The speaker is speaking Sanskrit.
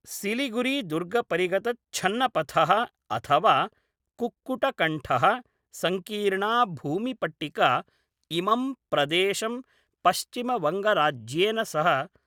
सिलिगुरीदुर्गपरिगतच्छन्नपथः अथवा कुक्कुटकण्ठः, सङ्कीर्णा भूमिपट्टिका इमं प्रदेशं पश्चिमवङ्गराज्येन सह